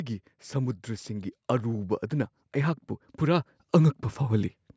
ꯁꯃꯨꯗ꯭ꯔꯁꯤꯡꯒꯤ ꯑꯔꯨꯕ ꯑꯗꯨꯅ ꯑꯩꯍꯥꯛꯄꯨ ꯄꯨꯔꯥ ꯑꯉꯛꯄ ꯐꯥꯎꯍꯜꯂꯤ ꯫